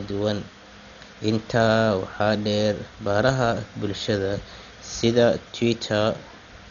duwan. Intaa waxaa dheer, baraha bulshada sida Twitter,